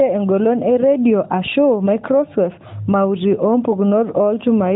egolon e radio aashu maikroswef maauti oo mpukunot oolchumai